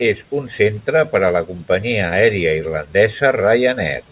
és un centre per a la companyia aèria irlandesa Ryanair.